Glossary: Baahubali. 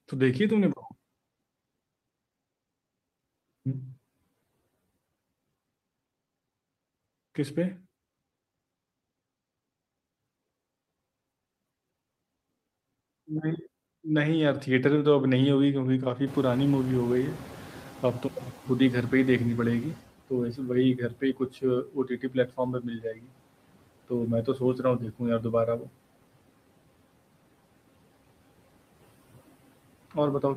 तो देखी तुमने बाहुबली? किस पे नहीं नहीं यार थिएटर में तो अब नहीं होगी क्योंकि काफ़ी पुरानी मूवी हो गई है अब तो आपको खुद ही घर पे ही देखनी पड़ेगी तो ऐसे वही घर पे ही कुछ ओटीटी प्लेटफॉर्म पे मिल जाएगी तो मैं तो सोच रहा हूँ देखूँ यार दोबारा वो और बताओ